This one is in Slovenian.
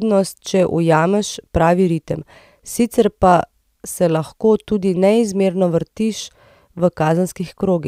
prednost, če ujameš pravi ritem, sicer pa se lahko tudi neizmerno vrtiš v kazenskih krogih.